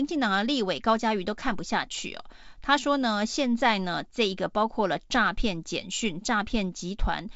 进党的立委高嘉瑜都看不下去哦，他说呢，现在呢这一个包括了诈骗简讯诈骗集团